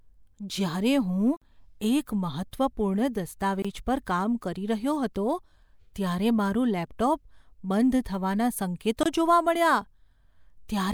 જ્યારે હું એક મહત્ત્વપૂર્ણ દસ્તાવેજ પર કામ કરી રહ્યો હતો ત્યારે મારું લેપટોપ બંધ થવાના સંકેતો જોવા મળ્યા, ત્યારે